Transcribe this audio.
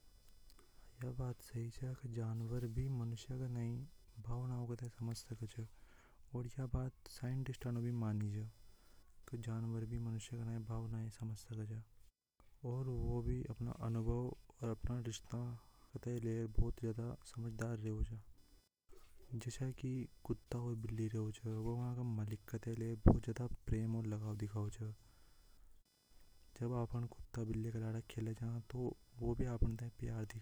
﻿यह बात सही जगह जानवर भी मनुष्य का नहीं भावनाओं को समझ सके छ और या बात साइंटिस्टों ने भि मानी च की जानवर भी मनुष्य के नई भावनाएं समझ सके छ और वह भी अपना अनुभव और अपना रिश्ता बहुत ज्यादा समझदार रेवे छ। जैसा कि कुत्ता और बिल्ली रेवे छ वा वाका मालिक का तरह लिए बहुत ज्यादा प्रेम और लगाओ दिखाओ जब अपन कुत्ता बिल्ली के लिए रे खेलता तो वह भी आपना थाई प्यार